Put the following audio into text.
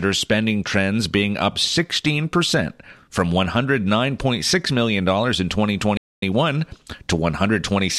spending trends being up 16% from $109.6 million in 2021 to $126.8